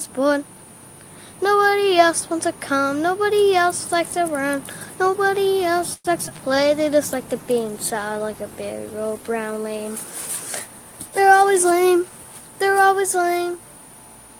bored. Nobody else wants to come. Nobody else likes to run. Nobody else likes to play. They just like to be inside like a big old brown lame. They're always lame. They're always lame.